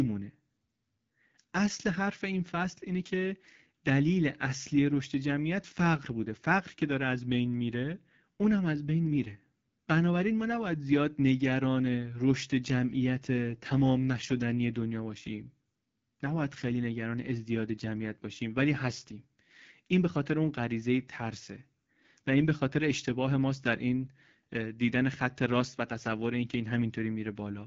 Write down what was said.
میمونه اصل حرف این فصل اینه که دلیل اصلی رشد جمعیت فقر بوده فقر که داره از بین میره اونم از بین میره بنابراین ما نباید زیاد نگران رشد جمعیت تمام نشدنی دنیا باشیم نباید خیلی نگران ازدیاد جمعیت باشیم ولی هستیم این به خاطر اون غریزه ترسه و این به خاطر اشتباه ماست در این دیدن خط راست و تصور اینکه این همینطوری میره بالا